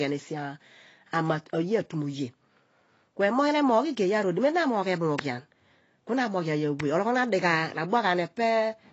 oye atum oye mem di na amogh ephonoghian ologhanaan radua ghaani